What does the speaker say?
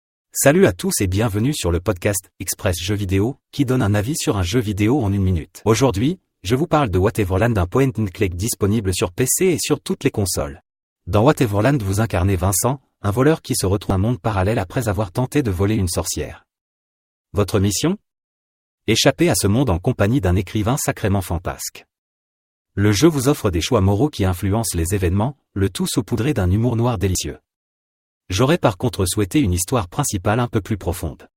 Salut à tous et bienvenue sur le podcast Express Jeux vidéo, qui donne un avis sur un jeu vidéo en une minute. Aujourd'hui, je vous parle de Whateverland, un point and click disponible sur PC et sur toutes les consoles. Dans Whateverland, vous incarnez Vincent, un voleur qui se retrouve un monde parallèle après avoir tenté de voler une sorcière. Votre mission Échapper à ce monde en compagnie d'un écrivain sacrément fantasque. Le jeu vous offre des choix moraux qui influencent les événements, le tout saupoudré d'un humour noir délicieux. J'aurais par contre souhaité une histoire principale un peu plus profonde.